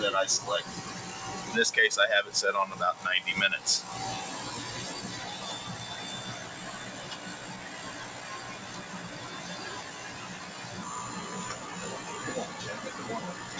that I select. In this case I have it set on about 90 minutes.